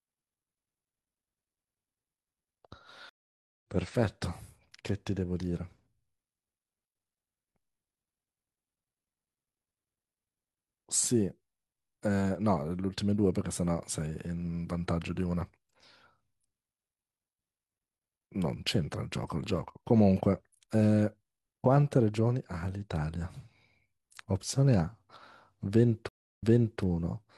Perfetto, che ti devo dire? Sì, eh, no, le ultime due perché sennò sei in vantaggio di una. Non c'entra il gioco, il gioco. Comunque, eh, quante regioni ha l'Italia? Opzione A, 21.